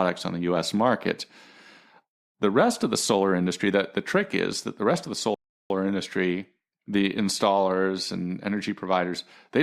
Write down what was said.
products on the U.S. market. The rest of the solar industry, that the trick is that the rest of the solar industry the installers and energy providers, they